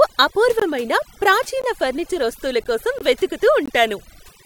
అపూర్వమైన, ప్రాచీన ఫర్నిచర్ వస్తువుల కోసం వెతుకుతూ ఉంటాను.